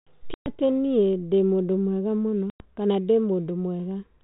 Tĩ atĩ niĩ ndĩ mwega mũno kana ndĩ mũndũ mwega